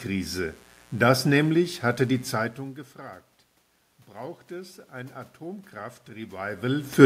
Klimakrise. Das nämlich hatte die Zeitung gefragt. Braucht es ein Atomkraft-Revival für